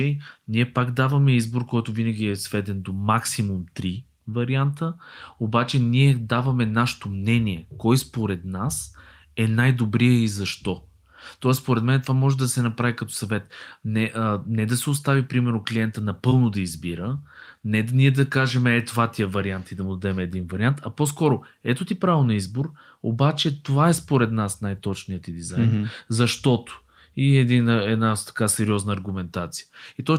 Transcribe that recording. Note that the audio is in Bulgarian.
ние пак даваме избор, който винаги е сведен до максимум 3 варианта, обаче ние даваме нашето мнение, кой според нас е най-добрия и защо. Тоест, според мен това може да се направи като съвет. Не, а, не да се остави, примерно, клиента напълно да избира, не да ние да кажем е това ти е вариант и да му дадем един вариант, а по-скоро ето ти право на избор, обаче това е според нас най-точният ти дизайн, mm-hmm. защото и един, една така сериозна аргументация. И той